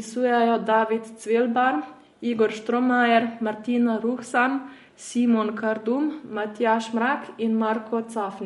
podpisujejo David Cvelbar, Igor Štromajer, Martina Ruhsam, Simon Kardum, Matjaž Mrak in Marko Cafnik.